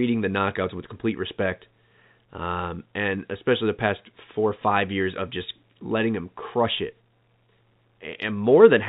treating the knockouts with complete respect, um, and especially the past four or five years of just letting them crush it, and more than